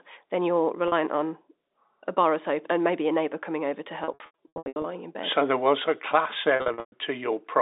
then you're reliant on a bar of soap and maybe a neighbour coming over to help while you're lying in bed. So there was a class element to your